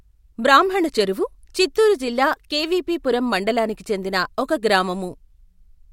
బ్రాహ్మణ చెరువు చిత్తూరు జిల్లా కెవీపీపురం మండలానికి చెందిన ఒక గ్రామము.